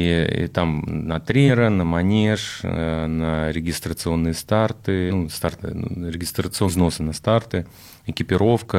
и, и там на тренера, на манеж, э, на регистрационные старты, ну, старты, э, ну, регистрационные взносы на старты, экипировка